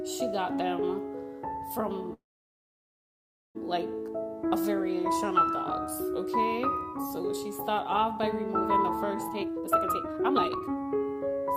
She got them from like a variation of dogs, okay? So she start off by removing the first take, the second take. I'm like,